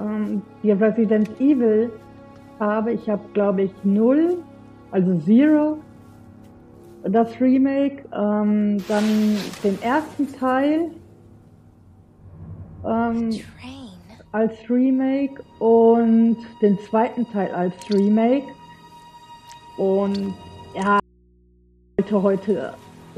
ähm, die Resident Evil habe. Ich habe, glaube ich, null, also Zero, das Remake, ähm, dann den ersten Teil ähm, als Remake und den zweiten Teil als Remake. Und ja, wollte heute